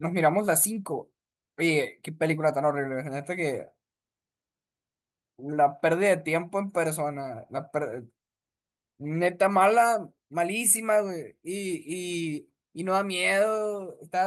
Nos miramos las cinco Oye, qué película tan horrible. Neta que la pérdida de tiempo en persona. La per- Neta mala, malísima, güey. Y, y, y no da miedo. Está